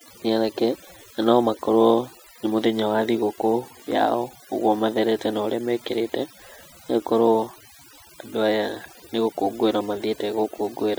nĩ anake na no makorwo nĩ mũthenya wa thigũkũ ya o, ũguo matherete na ũríĩ mekĩrĩte. Nĩgũkorwoa andũ aya nĩgũkũngũĩra mathiĩte gũkũngũĩra